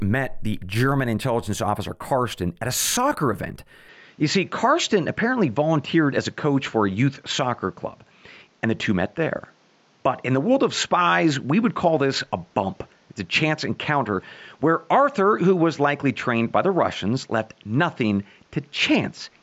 met the German intelligence officer Karsten at a soccer event. You see, Karsten apparently volunteered as a coach for a youth soccer club, and the two met there. But in the world of spies, we would call this a bump. A chance encounter where Arthur, who was likely trained by the Russians, left nothing to chance.